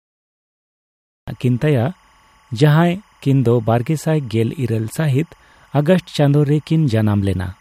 ᱢᱮᱱᱟᱜ ᱠᱤᱱ ᱛᱟᱭᱟ ᱡᱟᱦᱟᱸᱭ ᱠᱤᱱᱫᱚ ᱵᱟᱨᱜᱮᱥᱟᱭ ᱜᱮᱞ ᱤᱨᱟᱹᱞ ᱥᱟᱹᱦᱤᱛ ᱟᱜᱚᱥᱴ ᱪᱟᱸᱫᱳ ᱨᱮ ᱠᱤᱱ ᱡᱟᱱᱟᱢ ᱞᱮᱱᱟ ᱾